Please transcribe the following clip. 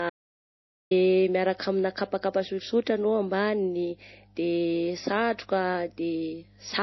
miaraka amigna kapapaka sosotra aloha ambany de satroka, de